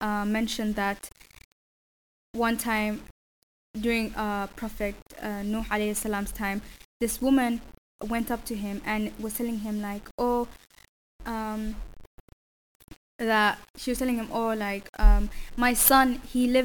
uh, mentioned that one time during uh, Prophet uh, Nuh alayhi salam's time, this woman went up to him and was telling him like, oh, um, that she was telling him, oh, like um, my son, he lived